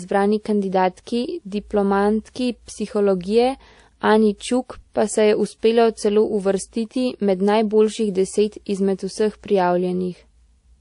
izbrani kandidatki, diplomantki psihologije, Ani Čuk pa se je uspelo celo uvrstiti med najboljših deset izmed vseh prijavljenih.